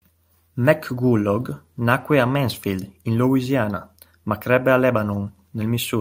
McCullough nacque a Mansfield, in Louisiana, ma crebbe a Lebanon, nel Missouri.